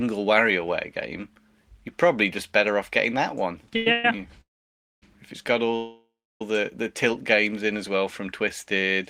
single WarioWare game, you're probably just better off getting that one. Yeah, if it's got all the the Tilt games in as well from Twisted,